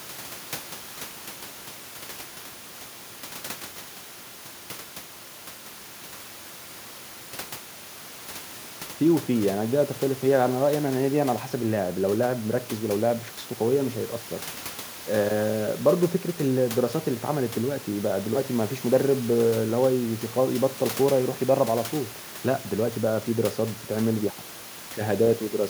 وفي يعني دي هتختلف هي انا رايي انا إن هي دي يعني على حسب اللاعب لو لاعب مركز ولو لاعب شخصيته قويه مش هيتاثر آه، برضو فكرة الدراسات اللي اتعملت دلوقتي بقى دلوقتي ما فيش مدرب آه، اللي هو يخ- يبطل كورة يروح يدرب على طول لا دلوقتي بقى في دراسات بتتعمل وبيحقق شهادات